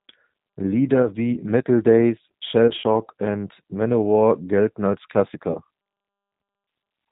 Lieder wie "Metal Daze", "Shell Shock" und "Manowar" gelten als Klassiker.